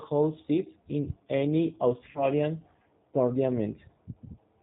holds seats in any Australian parliament.